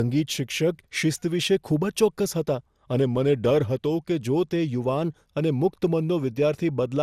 સંગીત શિક્ષક શિસ્ત વિશે ખૂબ જ ચોક્કસ હતા, અને મને ડર હતો કે જો તે યુવાન અને મુક્ત મનનો વિદ્યાર્થી